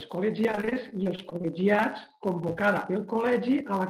les col·legiades i els col·legiats convocada pel Col·legi a la